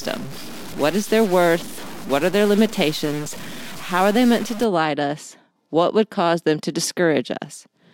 wisdom. What is their worth? What are their limitations? How are they meant to delight us? What would cause them to discourage us?